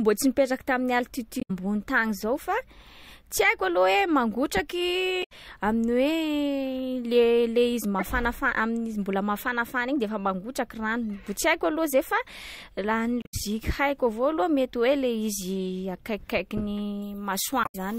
mbô tsy nipetraky tamin’ny altitude ambony tagny zao f a tsy haiko aloha hoe mangotraky amin’ny hoe le- le izy mafanafa- amin’izy mbola mafanafana igny de fa mangotraky rano. De tsy haiko aloha zay fa laha ny lôziky haiko avao aloha mety hoe le izy akaikikaikin'ny masoandro zany